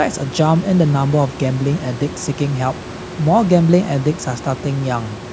a jump in the number of gambling addicts seeking help more gambling addicts are starting young